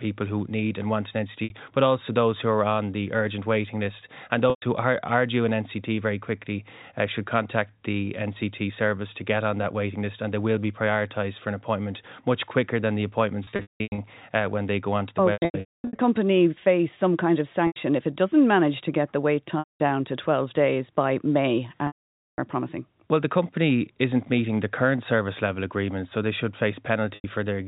people who need and want an NCT, but also those who are on the urgent waiting list. And those who are, are due an NCT very quickly uh, should contact the NCT service to get on that waiting list and they will be prioritised for an appointment much quicker than the appointments they're seeing uh, when they go onto the okay. website. Should the company face some kind of sanction if it doesn't manage to get the wait time down to 12 days by May, are promising? Well, the company isn't meeting the current service level agreement, so they should face penalty for their